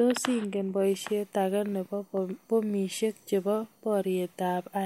Tos ingen boishet ake nebo bomishek chebo boriet ak